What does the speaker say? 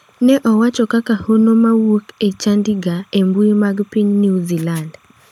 Ne owachi kaka hono mawuok e Chandigarh e mbui mag piny New Zealand.